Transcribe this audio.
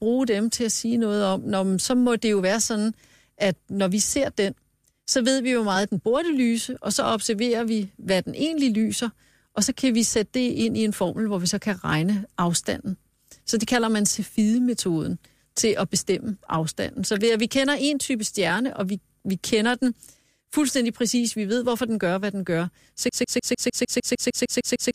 bruge dem til at sige noget om, når, så må det jo være sådan, at når vi ser den, så ved vi jo meget, at den burde lyse, og så observerer vi, hvad den egentlig lyser, og så kan vi sætte det ind i en formel, hvor vi så kan regne afstanden. Så det kalder man Cefide-metoden til at bestemme afstanden. Så ved at vi kender en type stjerne, og vi, vi kender den fuldstændig præcis, vi ved, hvorfor den gør, hvad den gør, så meterstok,